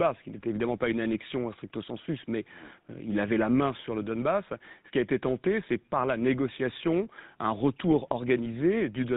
qui n'était évidemment pas une annexion stricto sensus, mais euh, il avait la main sur le Donbass, ce qui a été tenté, c'est par la négociation, un retour organisé du